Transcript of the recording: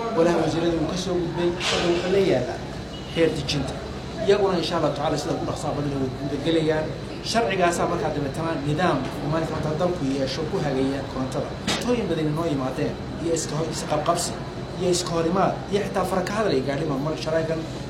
golaha wasiirada wuu ka soo gudbay hadda wuxuu la xeer dejinta iyaguna insha allahu tacala sida ku dhaqsaa way guudagelayaan sharcigaasaa markaa dabeetana nidaam maalinka dalku yeesho ku hagaya korontada ashkatooyin badan inoo yimaadeen iyo isqabqabsi iyo iska horimaad iyo xitaa farakahadal ay gaadhima mar sharaygan